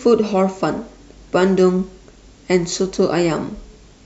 Hor Fun Bandung and Soto Ayam